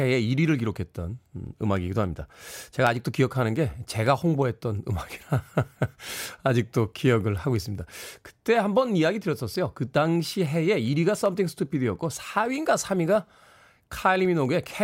해에 1위를 기록했던 음, 음악이기도 합니다. 제가 아직도 기억하는 게 제가 홍보했던 음악이라 아직도 기억을 하고 있습니다. 그때 한번 이야기 드렸었어요. 그 당시 해에 1위가 Something Stupid였고 4위인가 3위가 카일리 미노그의 Can't